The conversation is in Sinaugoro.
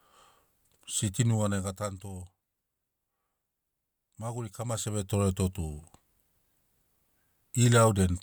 siti nuganai ga tanuto maguri kamase e vetoreto tu ilau den